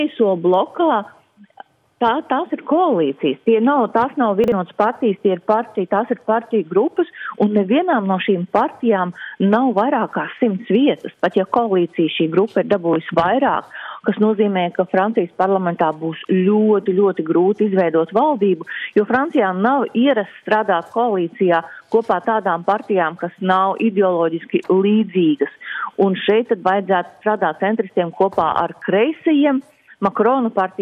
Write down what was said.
kreiso blokā tā, tās ir koalīcijas. Tie nav, tās nav vienotas partijas, tie ir partija, tās ir partija grupas, un nevienām no šīm partijām nav vairāk kā simts vietas. Pat ja koalīcija šī grupa ir dabūjusi vairāk, kas nozīmē, ka Francijas parlamentā būs ļoti, ļoti grūti izveidot valdību, jo Francijā nav ierasts strādāt koalīcijā kopā tādām partijām, kas nav ideoloģiski līdzīgas. Un šeit tad vajadzētu strādāt centristiem kopā ar kreisajiem Makrona partijai